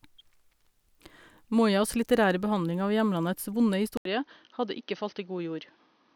Moyas litterære behandling av hjemlandets vonde historie hadde ikke falt i god jord.